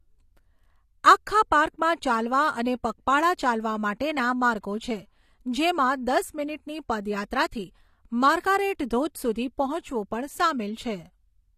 આખા પાર્કમાં ચાલવા અને પગપાળા ચાલવા માટેના માર્ગો છે, જેમાં દસ મિનિટની પદયાત્રાથી માર્ગારેટ ધોધ સુધી પહોંચવું પણ સામેલ છે.